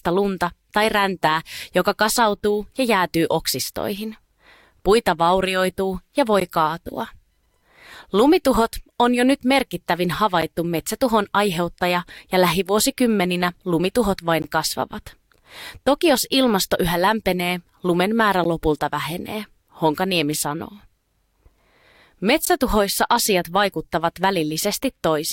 lunta tai räntää, joka kasautuu ja jäätyy oksistoihin. Puita vaurioituu ja voi kaatua. Lumituhot on jo nyt merkittävin havaittu metsätuhon aiheuttaja ja lähivuosikymmeninä lumituhot vain kasvavat. Toki jos ilmasto yhä lämpenee, lumen määrä lopulta vähenee, Honkaniemi sanoo. Metsätuhoissa asiat vaikuttavat välillisesti toisiinsa.